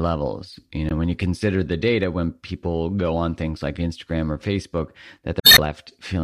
levels. You know, when you consider the data, when people go on things like Instagram or Facebook, that they're left feeling